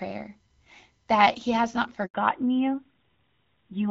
prayer, that He has not forgotten you, you are